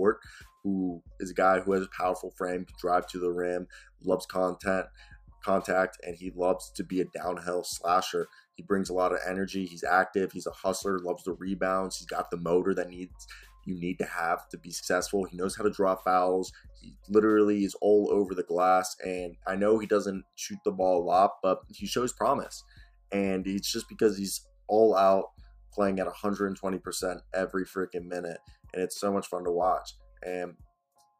Dort, who is a guy who has a powerful frame, can drive to the rim, loves content, contact and he loves to be a downhill slasher. He brings a lot of energy. He's active. He's a hustler. Loves the rebounds. He's got the motor that needs you need to have to be successful. He knows how to draw fouls. He literally is all over the glass. And I know he doesn't shoot the ball a lot, but he shows promise. And it's just because he's all out playing at 120% every freaking minute. And it's so much fun to watch. And